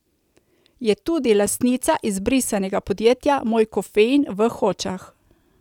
Je tudi lastnica izbrisanega podjetja Moj kafein v Hočah.